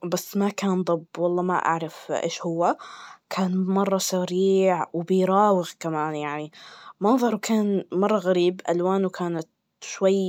بس ما كان ضب, والله ما أعرف إيش هوا, كان مرة سريييع, وبيراوغ كمان, يعني منظره كان مرة غريب, ألوانه كانت شوي